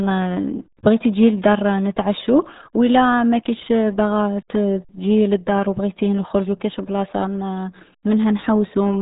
بغيتي تجي للدار نتعشو. ولا ماكيش باغا تجي للدار و بغيتي نخرجو كاش بلاصة منها نحوسو و